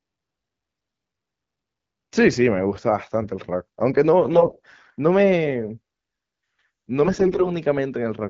Sí, sí, me gusta bastante el rock. Aunque no, no, no me, no me centro únicamente en el rock.